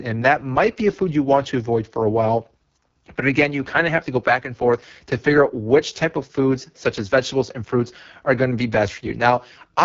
And that might be a food you want to avoid for a while. But again, you kind of have to go back and forth to figure out which type of foods, such as vegetables and fruits, are going to be best for you. Now,